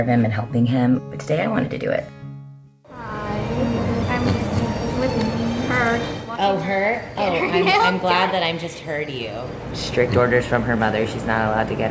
of him and helping him. But today I wanted to do it. Oh, her? Oh, her I'm, I'm, glad that I'm just her to you. Strict orders from her mother. She's not allowed to get